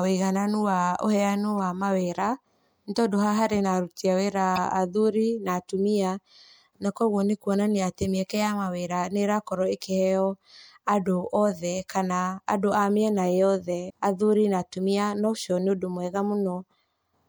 woigananu wa ũheanu wa mawĩra nĩ tondũ haha harĩ na aruti a wĩra a athuri na atumia , na kwoguo nĩ kwonania atĩ mĩeke ya mawĩra nĩ ĩrakorwo ĩkĩheo andũ othe kana andũ a mĩena yothe, athuri na atumia na ũcio nĩ ũndũ mwega mũno